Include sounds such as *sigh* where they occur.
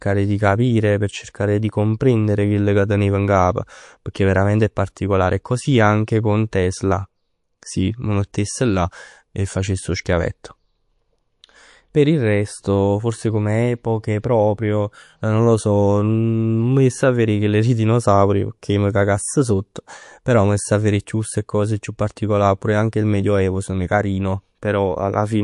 cercare di capire, per cercare di comprendere chell ca tenev ngap. Pecchè veramente è particolare. E così anche con Tesla sì. M' mettess là e facess 'o schiavetto. Per il resto forse come epoche proprio non lo so. *hesitation* Nun jess a verè chell d' 'e dinosauri pecchè m' cacass sott. Però m' jess a verè ste cos chiù particolari. Secondo me anche il Medioevo carino, però alla fine